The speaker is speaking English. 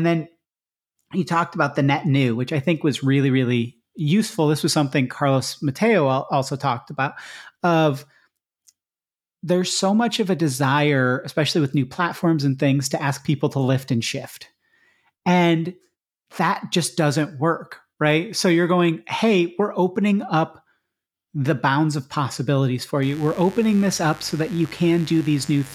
then you talked about the net new, which I think was really, really useful. This was something Carlos Mateo also talked about of, there's so much of a desire, especially with new platforms and things, to ask people to lift and shift. And that just doesn't work, right? So you're going, hey, we're opening up the bounds of possibilities for you. We're opening this up so that you can do these new